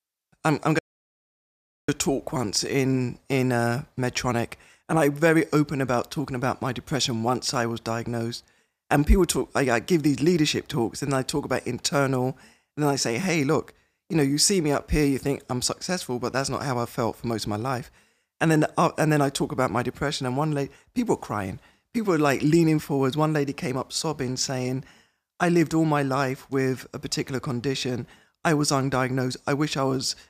I'm I'm going a talk once in in uh, Medtronic, and I'm very open about talking about my depression once I was diagnosed. And people talk. I, I give these leadership talks, and I talk about internal, and then I say, hey, look, you know, you see me up here, you think I'm successful, but that's not how I felt for most of my life. And then uh, and then I talk about my depression, and one lady, people were crying, people were like leaning forwards. One lady came up sobbing, saying I lived all my life with a particular condition. I was undiagnosed. I wish I was